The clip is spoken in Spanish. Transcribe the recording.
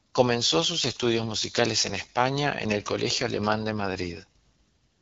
Comenzó sus estudios musicales en España en el Colegio Alemán de Madrid.